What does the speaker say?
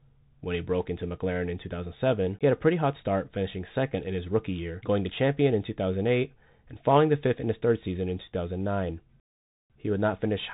When he broke into McLaren in 2007, he had a pretty hot start, finishing second in his rookie year, going to champion in 2008, and falling to fifth in his third season in 2009 he would not finish